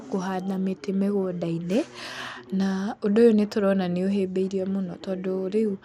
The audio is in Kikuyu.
kũhanda mĩtĩ mũgũnda-inĩ, na ũndũ ũyũ ndĩtũrona nĩ ũhĩmbĩirio mũno tondũ rĩu